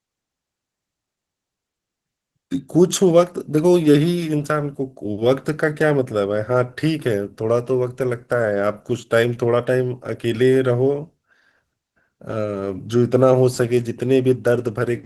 कुछ वक्त देखो यही इंसान को वक्त का क्या मतलब है हाँ ठीक है थोड़ा तो वक्त लगता है आप कुछ टाइम थोड़ा टाइम अकेले रहो अ, जो इतना हो सके जितने भी दर्द भरे